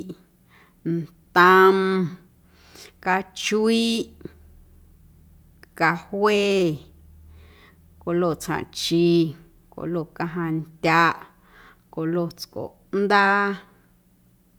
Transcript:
ntom, cachuiꞌ, cajue, colo tsjaⁿꞌchi, colo cajaⁿndyaꞌ, colo tscoꞌndaa.